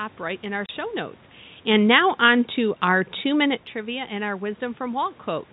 right in our show notes. And now on to our two minute trivia and our wisdom from Walt quote.